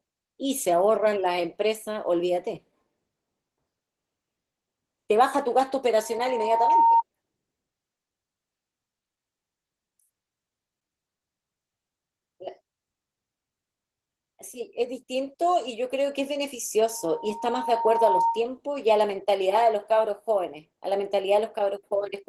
Y se ahorran las empresas, olvídate. Te baja tu gasto operacional inmediatamente. Sí, es distinto y yo creo que es beneficioso y está más de acuerdo a los tiempos y a la mentalidad de los cabros jóvenes, a la mentalidad de los cabros jóvenes